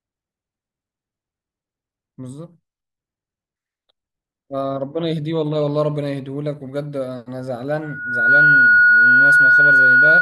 بالظبط آه، ربنا يهديه والله والله ربنا يهديه لك وبجد انا زعلان زعلان ان انا اسمع خبر زي ده